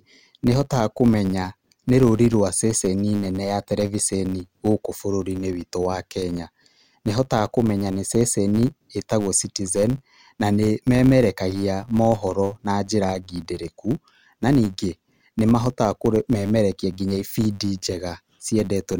nĩhotaga kũmenya ni rũũri rwa ceceni nene ya tereviceni gũkũ bũrũri-inĩ witũ wa Kenya. Nĩhotaga kũmenya nĩ ceceni ĩtagwo Citizen na nĩ ĩmemerekagia mohoro na njĩra ngindĩrĩku, na ningĩ nĩmahotaga kũmemerekia nginya ibindi njega ciendetwo